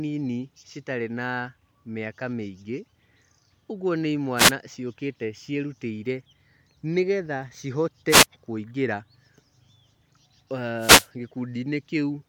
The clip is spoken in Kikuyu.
nini citarĩ na mĩaka mĩingĩ, ũguo nĩ imwana ciũkĩte ciĩrutĩire nĩgetha cihote kũingĩra gĩkundi-inĩ kĩu,